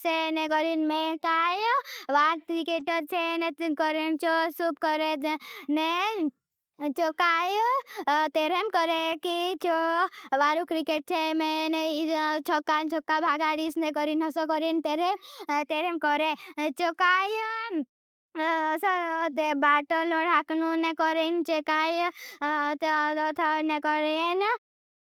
से ने करें। शो काई उहासान ते बातलोड अकनर ने करें चेकाई आधाने करें गर देई।